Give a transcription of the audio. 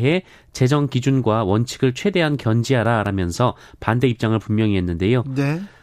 대해 재정 기준과 원칙을 최대한 견지하라라면서 반대 입장을 분명히 했는데요. 네.